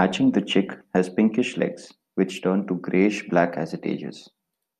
hatching the chick has pinkish legs, which turn to greyish-black as it ages.